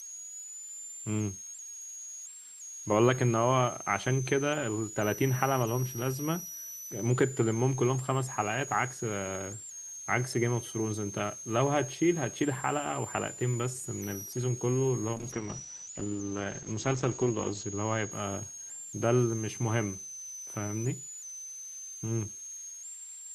مم. بقول لك ان هو عشان كده ال 30 حلقة ما لهمش لازمة ممكن تلمهم كلهم في خمس حلقات عكس عكس جيم اوف ثرونز انت لو هتشيل هتشيل حلقة او حلقتين بس من السيزون كله اللي هو ممكن ما- ال- المسلسل كله قصدي اللي هو هيبقى ده اللي مش مهم فاهمني امم